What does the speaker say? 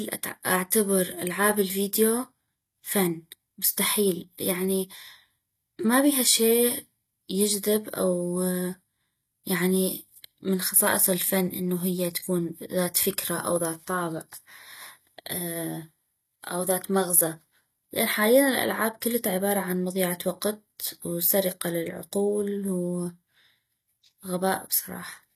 اعتبر العاب الفيديو فن مستحيل يعني ما بيها شي يجذب ويعني من خصائص الفن انو هيا تكون ذات فكرة او ذات طابع او ذات مغزى لان حاليا الالعاب كلتا عبارة عن مضيعت وقت وسرقة للعقول و غباء بصراحة